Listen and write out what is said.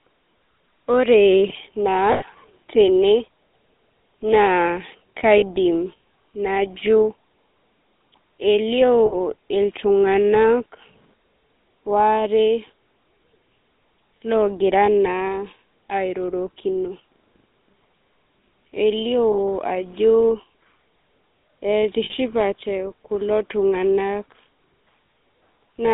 Ore na tene na kaidim najo elio ltunganak waare logira naa airorokino elio ajo etishipate kulo tunganak na